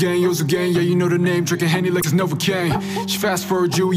Gang, Ozu Gang. Yeah, you know the name. Drinking Henny like it's Novocaine. She fast forward you,